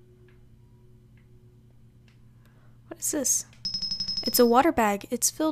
What's this? It's a water bag. It's filled